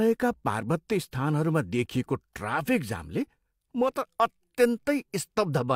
पार्वत्य स्थानहरूमा देखिएको ट्राफिक जामले म त अत्यन्तै स्तब्ध